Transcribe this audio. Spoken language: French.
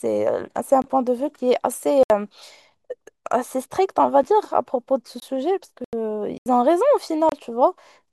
c'est euh, c'est un point de vue qui est assez, euh, assez strict, on va dire, à propos de ce sujet, parce que euh, ils ont raison au final, tu vois.